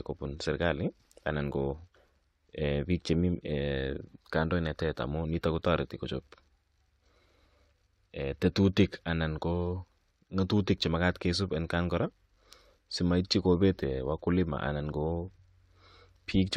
kobun serkalii anan ko biik chemii um eeh kandoinatet amun niton kotoreti kochop tetutik anan ko ngotutik chemagat kisuup atkaan koraa simaait kobeet wakulima anan koo biik